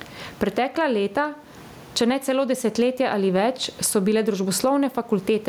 Pretekla leta, če ne celo desetletje ali več, so bile družboslovne fakultete